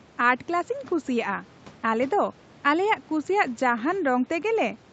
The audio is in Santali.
ᱟᱨᱴ ᱠᱞᱟᱥᱤᱧ ᱠᱩᱥᱤᱭᱟᱜᱼᱟ ᱾ ᱟᱞᱮ ᱫᱚ ᱟᱞᱮᱞᱮ ᱠᱩᱥᱤᱭᱟᱜ ᱡᱟᱦᱟᱱ ᱨᱚᱝ ᱛᱮᱜᱮ ᱞᱮ